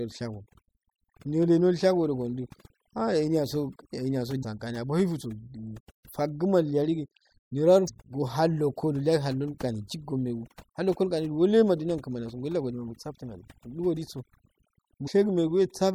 ilshago nilo iighago da ondu ha emyaso emyaso nasan abo eifu so faguma ilyalogu niro go hallo kodu illya goso haldo gani yuk ngo megu hallugo gano iigollema din yan kmani n daho mufsafttun alu mldiso mushegu megu musafftu